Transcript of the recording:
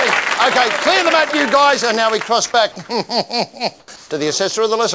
nothing. Okay, clear the mat, you guys, and now we cross back to the assessor of the listener